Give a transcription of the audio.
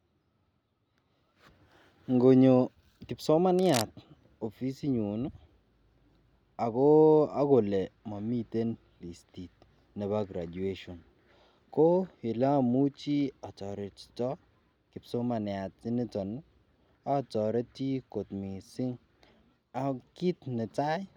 ngonyo kipsomaniat ofisit nyuun iih ak kole momiten listiit nebo graduation ko eleomuche otoretito kipsomaniat initon iih otoretii koot mising, ak kiit netaai